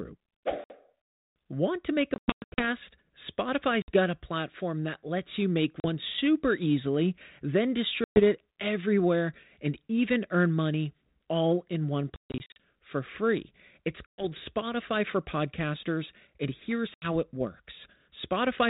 group. Want to make a podcast? Spotify's got a platform that lets you make one super easily, then distribute it everywhere and even earn money all in one place for free. It's called Spotify for Podcasters, and here's how it works Spotify